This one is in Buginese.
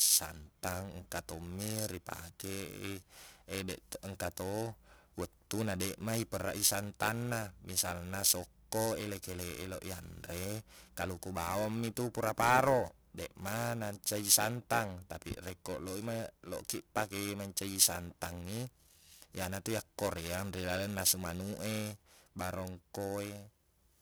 massantang, engka tommi ripaakei e deq- engka to wettuna deqma iperrai santangna. Misalna, sokko eleq-keleq eloq iyanre, kaluku bawang mitu pura paruq, deqma mancaji santang. Tapi rekko loima- loqki pakei mancaji santang i, iyanatu yakkoreang ri laleng nasu manuq e, barongko e.